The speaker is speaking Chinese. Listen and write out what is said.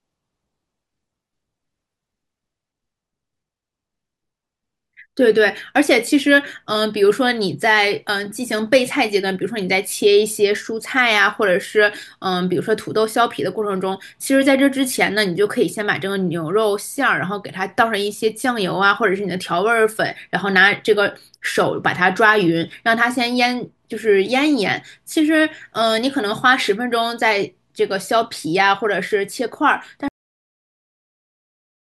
对对，而且其实，嗯、比如说你在嗯、呃进行备菜阶段，比如说你在切一些蔬菜呀、或者是嗯、比如说土豆削皮的过程中，其实在这之前呢，你就可以先把这个牛肉馅儿，然后给它倒上一些酱油啊，或者是你的调味儿粉，然后拿这个手把它抓匀，让它先腌，就是腌一腌。其实，嗯、你可能花十分钟在。这个削皮呀、或者是切块儿，但